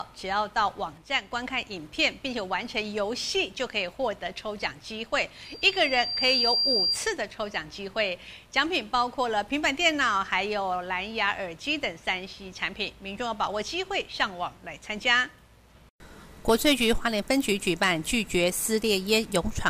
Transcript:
只要到网站观看影片，并且完成游戏，就可以获得抽奖机会。一个人可以有五次的抽奖机会，奖品包括了平板电脑、还有蓝牙耳机等三 C 产品。民众要把握机会，上网来参加。国税局花莲分局举办“拒绝撕裂烟，勇闯